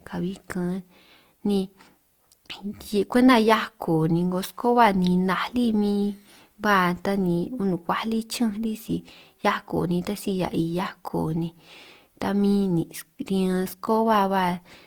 kabi kaan ni, kwenta hiako ni 'ngo eskoba ninaj lí min ba ta ni kunukuaj lí chanj lí si hiako ni taj si a'i hiako ni, ta min nin' riñan eskoba ba